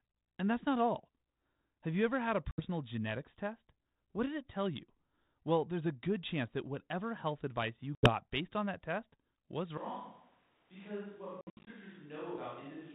And that's not all. Have you ever had a personal genetics test? What did it tell you? Well, there's a good chance that whatever health advice you got based on that test was wrong. Because what researchers know about individual